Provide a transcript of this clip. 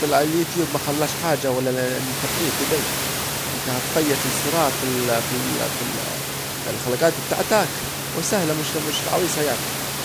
اليوتيوب مخالش حاجة ولا الانطرطيط ديه، انت هتخيطوا الزرار في ال الخلجات بتاعتك وسهلة مش عويصة يعني